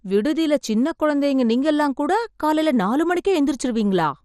விடுதில சின்னக் குழந்தைங்க நீங்கல்லாம்கூட காலையில நாலு மணிக்கே எந்திரிச்சுருவீங்களா...